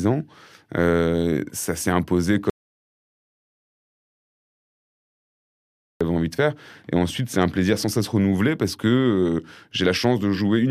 ans, ça s'est imposé j'avais envie de faire. Et ensuite, c'est un plaisir sans cesse renouvelé parce que j'ai la chance de jouer